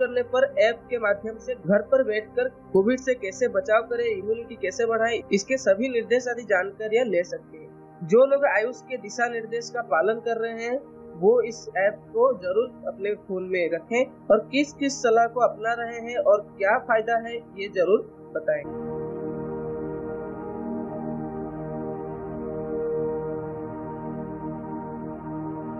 करने पर ऐप के माध्यम से घर पर बैठकर कोविड से कैसे बचाव करें इम्यूनिटी कैसे बढ़ाएं इसके सभी निर्देश आदि जानकारियाँ ले सकते हैं जो लोग आयुष के दिशा निर्देश का पालन कर रहे हैं वो इस ऐप को जरूर अपने फोन में रखें और किस किस सलाह को अपना रहे हैं और क्या फायदा है ये जरूर बताएं।